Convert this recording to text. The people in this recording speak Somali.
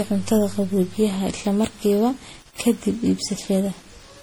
cuntada qaboojiyaha isla markiiba ka dib iibsashada.